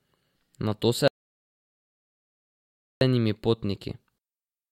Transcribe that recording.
Nato se zaprepadenimi potniki.